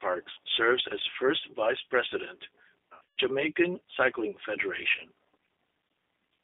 serves as first vice-president of the Jamaican Cycling Federation.